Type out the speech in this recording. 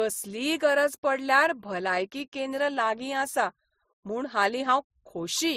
कसलीय गरज पडल्यार भलायकी केंद्र लागीं आसा म्हूण हालीं हांव खोशी.